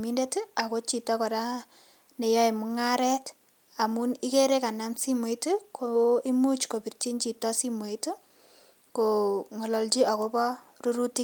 temindet ago chito kora neyoe mung'aret amun igere kanam simoit koimuch kopirchin chito simoit kong'ololchi agobo rurutikyik.